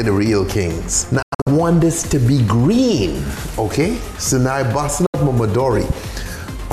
the real kings. Now I want this to be green, okay? So now I busting my Midori.